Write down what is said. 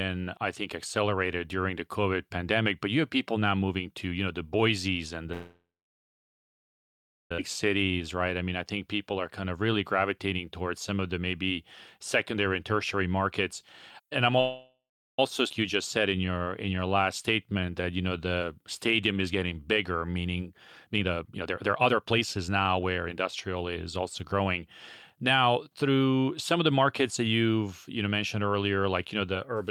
been, I think, accelerated during the COVID pandemic, but you have people now moving to, you know, the Boise's and the Lake cities, right? I mean, I think people are kind of really gravitating towards some of the maybe secondary and tertiary markets and I'm also you just said in your in your last statement, that you know the stadium is getting bigger, meaning meaning the you know there there are other places now where industrial is also growing. Now, through some of the markets that you've you know mentioned earlier, like you know the urban